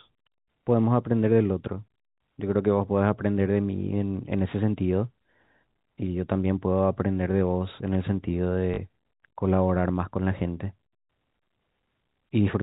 podemos aprender del otro. Yo creo que vos podés aprender de mí en, en ese sentido y yo también puedo aprender de vos en el sentido de colaborar más con la gente y disfrutar